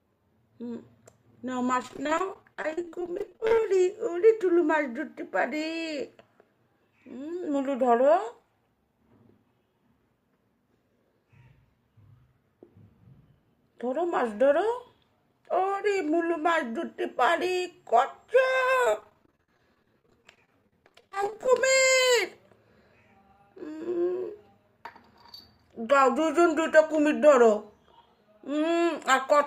now much now I Kummi ওরে ওরে টুলু মাছ ধরতে পারে মুলু ধরো ধরো মাছ ধরো ওরে মুলু মাছ ধরতে পারে কচ্ছপ আই কুমির দুজন দুটো কুমির ধরো আর